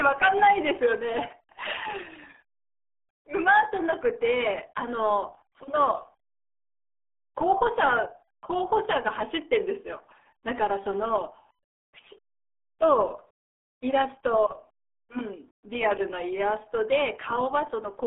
わかんないですよね。馬じゃなくて、あの、その候補者、候補者が走ってんですよ。だからその、と、イラスト、うん、リアルなイラストで、顔はその候